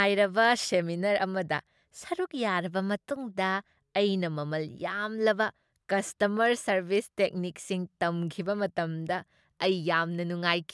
ꯅꯨꯡꯉꯥꯏꯔꯕ ꯁꯦꯃꯤꯅꯥꯔ ꯑꯃꯗ ꯁꯔꯨꯛ ꯌꯥꯔꯕ ꯃꯇꯨꯡꯗ, ꯑꯩꯅ ꯃꯃꯜ ꯌꯥꯝꯂꯕ ꯀꯁꯇꯃꯔ ꯁꯔꯕꯤꯁ ꯇꯦꯛꯅꯤꯛꯁꯤꯡ ꯇꯝꯈꯤꯕ ꯃꯇꯝꯗ ꯑꯩ ꯌꯥꯝꯅ ꯅꯨꯡꯉꯥꯏꯈꯤ꯫